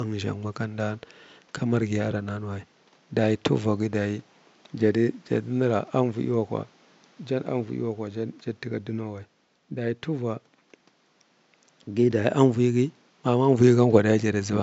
antsangwa kamda, kamarghi aran anuwa. Dayi tuvwagi dayi jada jada nara amvwuiwakwa jan amvuiwakwa jad jada taka duno wa. Dayi tuvwa mth, mth dayi amvuigi mamwa anvuigi jada zaba,